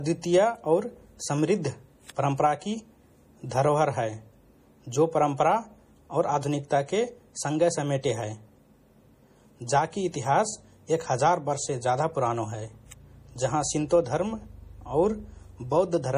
अद्वितीय और समृद्ध परम्पराकि धरोहर हए, जो परंपरा और आधुनिकताके सँगए समेटे हए । जाकि इतिहास एक हजार वर्षसे जाधा पुरानो हए, जहाँ शिन्तो धर्म और बौद्ध